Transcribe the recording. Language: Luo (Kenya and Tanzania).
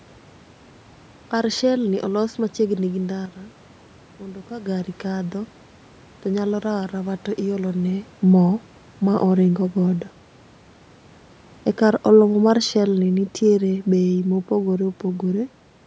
Kar Shell ni olos machiegni gi ndara mondo ka gari kadho to nyalo rawo arawa to iolo ne mo ma oringo godo. E kar olo mo mar Shell ni nitiere bei mopogore opogore